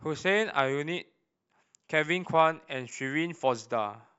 Hussein Aljunied Kevin Kwan and Shirin Fozdar